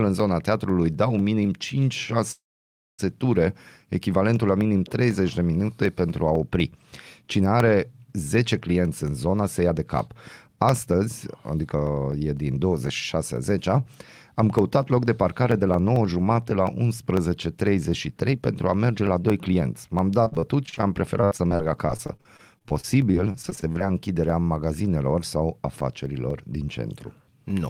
în zona teatrului dau minim 5-6 ture, echivalentul la minim 30 de minute pentru a opri. Cine are 10 clienți în zona se ia de cap. Astăzi, adică e din 26 a 10 am căutat loc de parcare de la 9 jumate la 11.33 pentru a merge la doi clienți. M-am dat bătut și am preferat să merg acasă. Posibil să se vrea închiderea magazinelor sau afacerilor din centru. Nu,